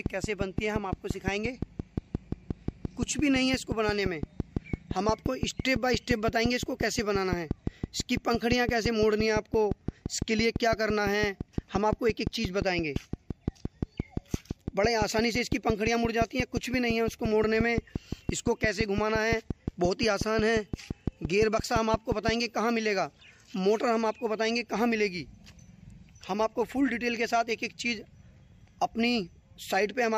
कैसे बनती है हम आपको सिखाएंगे कुछ भी नहीं है इसको बनाने में हम आपको स्टेप बाय स्टेप बताएंगे इसको कैसे बनाना है इसकी पंखड़ियाँ कैसे मोड़नी है आपको इसके लिए क्या करना है हम आपको एक एक चीज़ बताएँगे बड़े आसानी से इसकी पंखड़ियाँ मुड़ जाती हैं कुछ भी नहीं है उसको मोड़ने में इसको कैसे घुमाना है बहुत ही आसान है गेयर बक्सा हम आपको बताएँगे कहाँ मिलेगा मोटर हम आपको बताएंगे कहाँ मिलेगी हम आपको फुल डिटेल के साथ एक एक चीज़ अपनी साइट पे हम